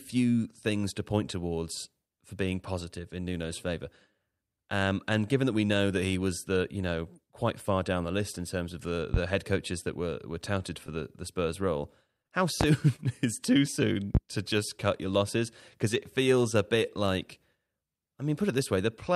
few things to point towards for being positive in Nuno's favour. Um, and given that we know that he was the, you know, quite far down the list in terms of the, the head coaches that were, were touted for the, the Spurs role. How soon is too soon to just cut your losses? Because it feels a bit like, I mean, put it this way the